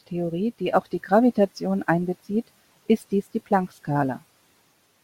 die auch die Gravitation einbezieht, ist dies die Planck-Skala.